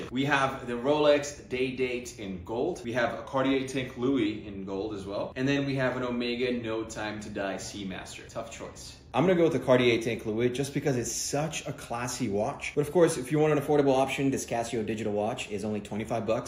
We have the Rolex Day Date in gold. We have a Cartier Tank Louis in gold as well. And then we have an Omega No Time to Die Seamaster. Tough choice. I'm gonna go with the Cartier Tank Louis just because it's such a classy watch. But of course, if you want an affordable option, this Casio digital watch is only 25 bucks